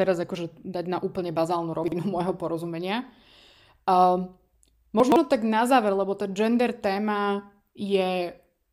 teraz akože dať na úplne bazálnu rovinu môjho porozumenia. A, možno tak na záver, lebo tá gender téma je